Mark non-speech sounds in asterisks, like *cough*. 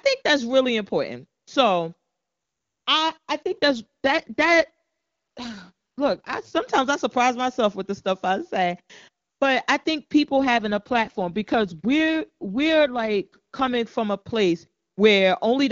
think that's really important. So, I I think that's that that. *sighs* Look, I sometimes I surprise myself with the stuff I say but I think people having a platform because we're we're like coming from a place where only